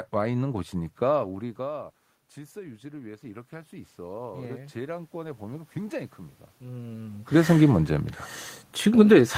와 있는 곳이니까 우리가 질서 유지를 위해서 이렇게 할 수 있어. 예. 재량권의 범위가 굉장히 큽니다. 음. 그래 서 생긴 문제입니다. 지금 근데